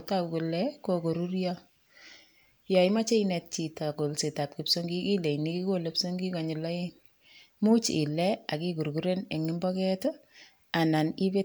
agotogu kole kogoruryo. Yo imache inet chito kolsetab kipsongik, ilechini kogole kipsongik konyil aeng'. Much ile akigurguren eng imboget, anan ibetchi